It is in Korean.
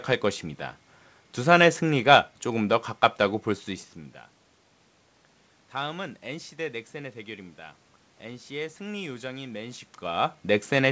것입니다. 두산의 승리가 조금 더 가깝다고 볼 수 있습니다. 다음은 NC 대 넥센의 대결입니다. NC의 승리 요정인 맨쉽과 넥센의